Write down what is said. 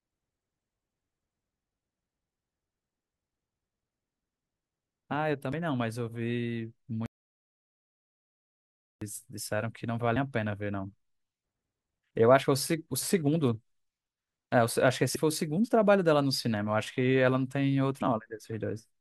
Ah, eu também não, mas eu vi muito Dis- disseram que não vale a pena ver, não. Eu acho foi o, se- o segundo. É, eu se- acho que esse, foi o segundo trabalho dela no cinema. Eu acho que ela não tem outro, não, além desses dois.